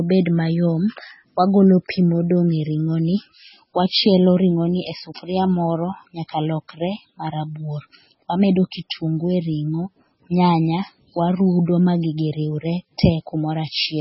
bed mayom, wagolo pi modong e ringo ni, wachielo ringo ni e sufuria moro nyaka olokre marabuor ,wamedo kitungu e ringo, nyanya warudo ma gigi riwre te kumoro achiel,